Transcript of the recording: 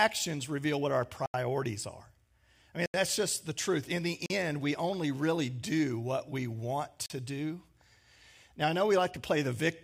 actions reveal what our priorities are. I mean, that's just the truth. In the end, we only really do what we want to do. Now, I know we like to play the victim.